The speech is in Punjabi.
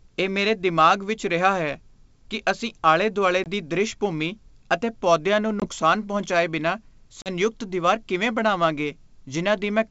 ਇਹ ਮੇਰੇ ਦਿਮਾਗ਼ ਵਿੱਚ ਰਿਹਾ ਹੈ ਕੀ ਅਸੀਂ ਆਲੇ ਦੁਆਲੇ ਦੀ ਦ੍ਰਿਸ਼ ਭੂਮੀ ਅਤੇ ਪੌਦਿਆ ਨੂੰ ਨੁਕਸਾਨ ਪਹੁੰਚਾਏ ਬਿਨਾਂ ਸੰਯੁਕਤ ਦੀਵਾਰ ਕਿਵੇਂ ਬਣਾਵਾਂਗੇ ਜਿਨ੍ਹਾਂ ਦੀ ਮੈਂ